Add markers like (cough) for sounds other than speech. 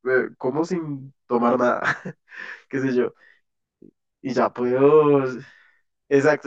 eh, como sin tomar nada, (laughs) qué sé yo, y ya puedo, exacto,